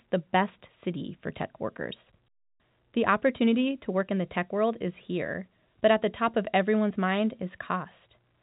the best city for tech workers. The opportunity to work in the tech world is here, but at the top of everyone's mind is cost